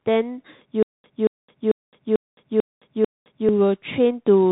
then you will train